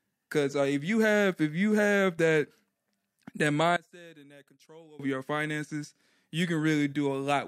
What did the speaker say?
because uh, if you have if you have that that mindset and that control over your finances, you can really do a lot